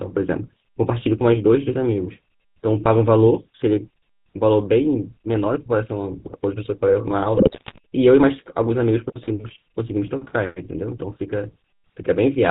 Então, por exemplo, compartilho com mais dois, três amigos. Então, eu pago um valor, que seria um valor bem menor em comparação a quando a pessoa pagaria uma aula. E eu e mais alguns amigos conseguimos, conseguimos tocar, entendeu? Então fica, fica bem viável,